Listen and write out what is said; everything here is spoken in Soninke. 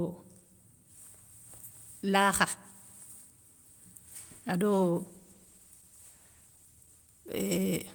lakha ado euuhh